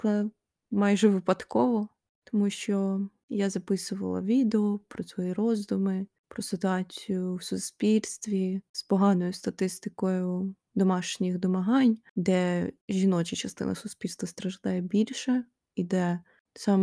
майже випадково, тому що я записувала відео про свої роздуми, про ситуацію в суспільстві з поганою статистикою домашніх домагань, де жіноча частина суспільства страждає більше, і де саме